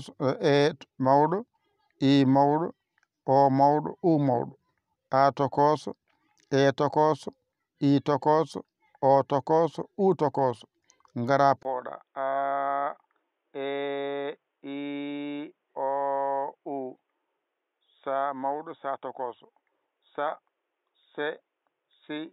e mawɗo I mawɗo O mawɗo U mawɗo A tokoso E tokoso I tokoso O tokoso U tokoso ngara pooɗa A E I O U sa mawɗo sa tokoso sa se si